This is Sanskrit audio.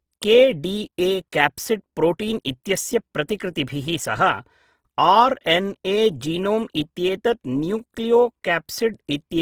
के.डि.ए. क्याप्सिड् प्रोटीन् इत्यस्य प्रतिकृतिभिः सह आर्.एन्.ए. जीनोम् इत्येतत् न्यूक्लियोक्याप्सिड्